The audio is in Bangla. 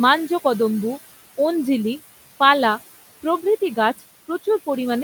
মাঞ্জকদম্বু, অঞ্জিলি, পালা প্রভৃতি গাছ প্রচুর পরিমাণে